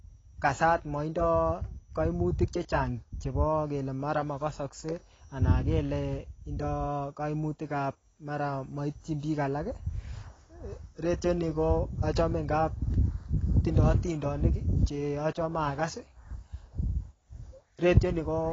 kasat, maindoi kaimutik chechang chebo kele makasakse, anan kele tindoi kaimutikap mara maitchin biik alak. Redio ni ngo achame ngap tindoi atindonik che achame akas. Redio ni ko